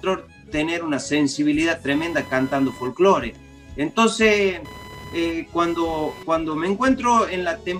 mostró tener una sensibilidad tremenda cantando folclore. Entonces, eh, cuando, cuando me encuentro en la